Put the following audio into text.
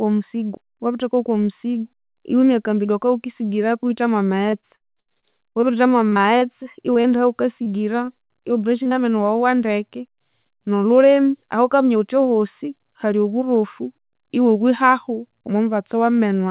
wokwamusigu wabitheka wokwamusigu, iwimya akambido akawukisigiraku iwutha mwamaghetse wabiryutha mwamaghetse iwaghenda ahawukasigira iwabrushinga amenu wawu wandeke nolhulhimi, ahawukaminya wuthi halyo oburofu iwabwihahu omwamubatsi wamenu